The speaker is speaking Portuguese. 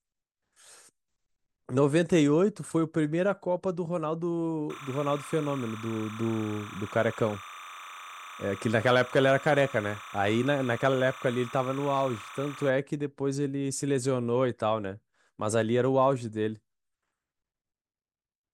noventa e oito foi a primeira Copa do Ronaldo, do Ronaldo Fenômeno, do, do, do Carecão. É, que naquela época ele era careca, né? Aí na, naquela época ali ele tava no auge. Tanto é que depois ele se lesionou e tal, né? Mas ali era o auge dele.